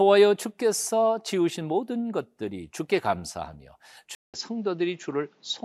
여호와여 주께서 지으신 모든 것들이 주께 감사하며 주의 성도들이 주를